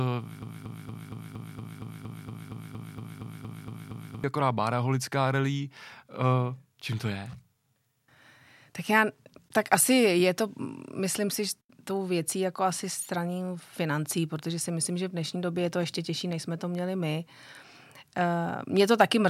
akorát Bára Holická relí. Uh, čím to je? Tak já, tak asi je to, myslím si, že tou věcí jako asi straní financí, protože si myslím, že v dnešní době je to ještě těžší, než jsme to měli my. Uh, Eh, mě to taky